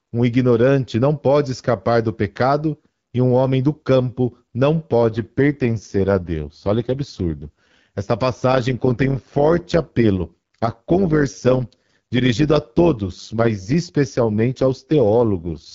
um ignorante não pode escapar do pecado e um homem do campo não pode pertencer a Deus. Olha que absurdo. Esta passagem contém um forte apelo à conversão dirigido a todos, mas especialmente aos teólogos.